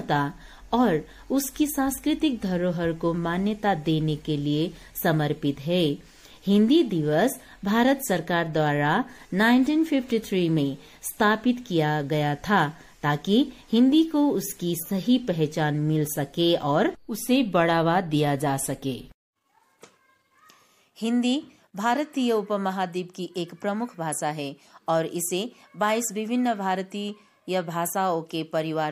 और उसकी सांस्कृतिक धरोहर को मान्यता देने के लिए समर्पित है हिंदी दिवस भारत सरकार द्वारा 1953 में स्थापित किया गया था ताकि हिंदी को उसकी सही पहचान मिल सके और उसे बढ़ावा दिया जा सके हिंदी भारतीय उपमहाद्वीप की एक प्रमुख भाषा है और इसे 22 विभिन्न भारतीय भाषाओं के परिवार